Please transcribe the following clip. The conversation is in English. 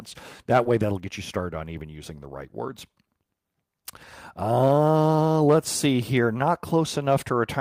That way, that'll get you started on even using the right words. Uh, let's see here. Not close enough to retirement